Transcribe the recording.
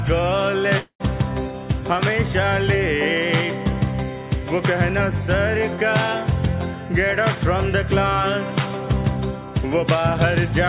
college हमेशा late वो कहना सर का get up from the class वो बाहर